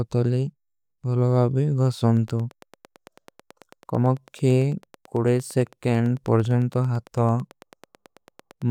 ତଲେ। ଭଲଗାବେ ଗଶନତୋ କମକ୍ଖେ କୁରେ ସେକେଂଡ ପରଜନତୋ। ହାତା